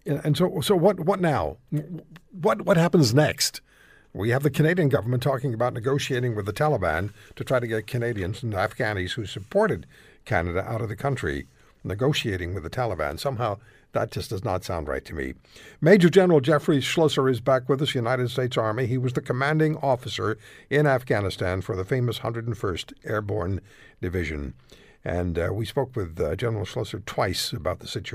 and so so what what now? What what happens next? We have the Canadian government talking about negotiating with the Taliban to try to get Canadians and Afghanis who supported Canada out of the country negotiating with the Taliban. Somehow that just does not sound right to me. Major General Jeffrey Schloesser is back with us, United States Army. He was the commanding officer in Afghanistan for the famous 101st Airborne Division. And uh, we spoke with uh, General Schloesser twice about the